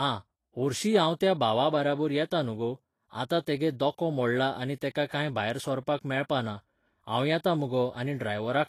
हां, होरशी हांव त्या भावा बाराबोर येता न्हू गो. आतां तेगे दोको मोडलां आनी तेका कांय भायर सोरपाक मेळपा ना. हांव येतां मगो आनी ड्रायव्हाराक